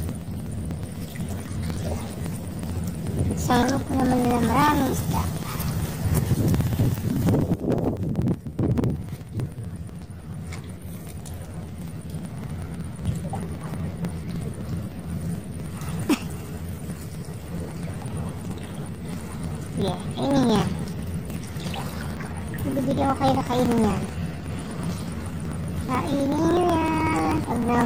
sa grupo naman nila maraming isda. Kainin nyo yan. Kainin nyo yan. Pag